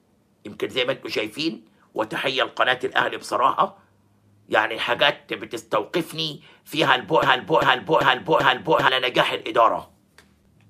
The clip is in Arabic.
يمكن زي ما انتم شايفين وتحيه لقناه الاهلي بصراحه يعني حاجات بتستوقفني فيها البعد على نجاح الإدارة